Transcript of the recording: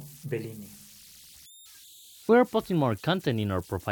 Bellini. We're posting more content in our profile